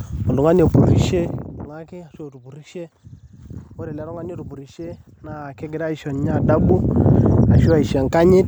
oltungani otupurushe oibung'aki otupurushe, ore ilo tungani otupyryshe naa kegirai aisho ninye adabu ashu aisho enkanyit